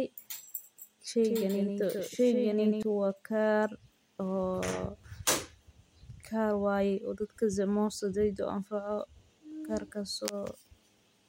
shegoyinka wa care oo care waya dadka oo anfaco carekas oo,